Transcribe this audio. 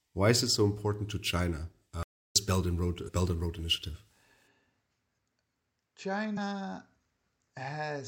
why is it so important to China? Um, this Belt and Road Belt and Road Initiative. China has